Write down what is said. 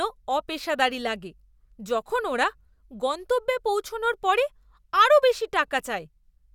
অপেশাদারী লাগে যখন ওরা গন্তব্যে পৌঁছানোর পরে আরও বেশি টাকা চায়!